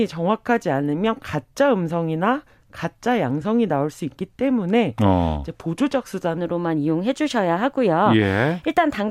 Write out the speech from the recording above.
정확하지 않으면 가짜 음성이나 가짜 양성이 나올 수 있기 때문에 어. 보조적 수단으로만 이용해 주셔야 하고요. 예. 일단 당장